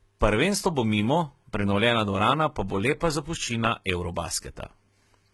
Prvenstvo bo mimo, prenovljena dvorana pa bo lepa zapuščina eurobasketa.